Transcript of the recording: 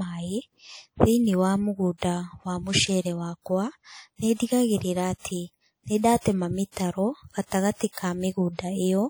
maĩ, thĩinĩ wa mũgũnda wa mũcere wakwa, nĩ ndigagĩrĩra atĩ nĩ ndatema mĩtaro gatagatĩ ka mĩgũnda ĩyo,